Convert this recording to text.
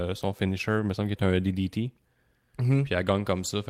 son finisher, il me semble qu'il est un DDT. Mhm. Puis elle gagne comme ça. Fait